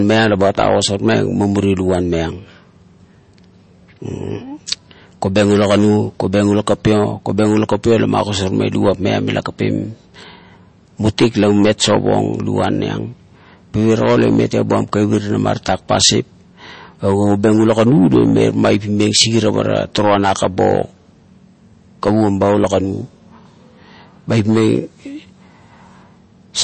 buat agosarmeng mumuri luguan maiang, kobeng ula kanu, kobeng ula kapio, kobeng ula kapio la buat magosarmeng luguap maiam miula kapim muluk la ume sap ong luguan maiuang pivirago la imet ia buam kavirip na tatek pasip pa kobeng ula kanu la ime ma ipim ieng sigarap ara toroan nakap bo kuguom ba ula kanu, ba maitneng